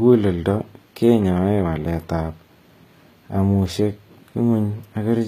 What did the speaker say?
muguleldo kenyoe walet ap amusheg ng'uung ak